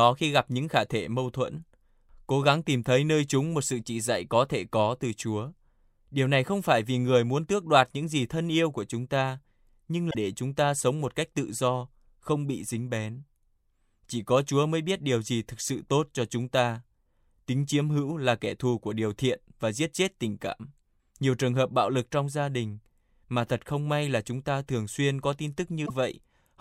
nó khi gặp những khả thể mâu thuẫn. Cố gắng tìm thấy nơi chúng một sự chỉ dạy có thể có từ Chúa. Điều này không phải vì người muốn tước đoạt những gì thân yêu của chúng ta, nhưng là để chúng ta sống một cách tự do, không bị dính bén. Chỉ có Chúa mới biết điều gì thực sự tốt cho chúng ta. Tính chiếm hữu là kẻ thù của điều thiện và giết chết tình cảm. Nhiều trường hợp bạo lực trong gia đình, mà thật không may là chúng ta thường xuyên có tin tức như vậy